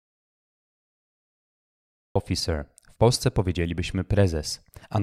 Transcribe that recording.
Officer. W Polsce powiedzielibyśmy prezes, a